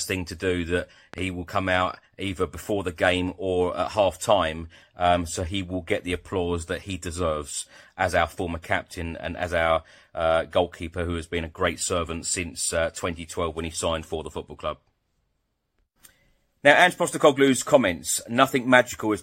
thing to do that he will come out either before the game or at half time. Um, so he will get the applause that he deserves as our former captain and as our uh, goalkeeper, who has been a great servant since uh, 2012 when he signed for the football club. Now, Ange Postecoglou's comments nothing magical is